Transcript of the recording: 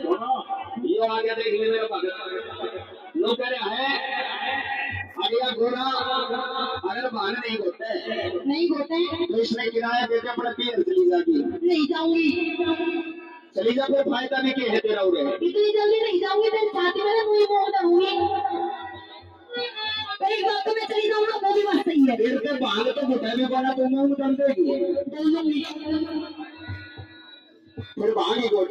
वो आ गया देख ले मेरा भगत लोग कह रहे हैं अगला गोरा अगर बहन नहीं घोटे नहीं घोटे तो इसने किराया देते अपने पीर सलीजा की नहीं जाऊंगी सलीजा फिर फायदा भी क्या है तेरा उरे इतनी जल्दी नहीं जाऊंगी तेरी छाती में मुझे मोह दूंगी पर एक बात तो मैं चली जाऊंगा वो भी बात सही है फिर तो बहन तो घोटे भी बना तो मुंह में दम देगी डल लूंगी फिर भागी